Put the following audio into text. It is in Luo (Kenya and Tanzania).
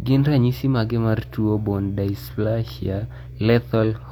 Gin ranyisi mage mar tuo Bone dysplasia lethal